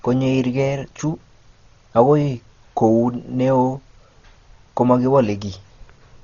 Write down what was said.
konyeeiger chu. Okoy kou noe komewolee kiy.